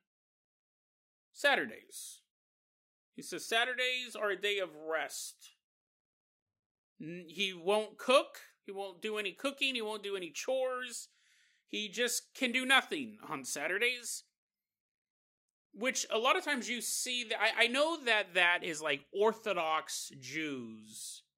Saturdays. He says Saturdays are a day of rest. He won't cook. He won't do any cooking. He won't do any chores. He just can do nothing on Saturdays. Which a lot of times you see that I, I know that that is like Orthodox Jews